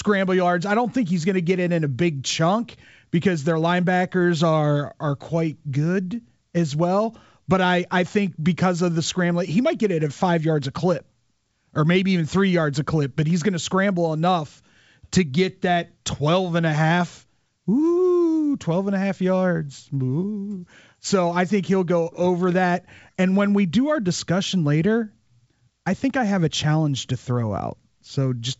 scramble yards. I don't think he's going to get it in a big chunk because their linebackers are are quite good as well. But I, I think because of the scramble, he might get it at five yards a clip or maybe even three yards a clip, but he's going to scramble enough to get that 12 and a half. Ooh, 12 and a half yards. Ooh. So I think he'll go over that. And when we do our discussion later, I think I have a challenge to throw out. So just